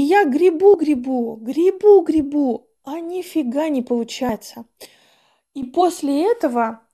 я грибу, грибу, грибу, грибу, а нифига не получается. И после этого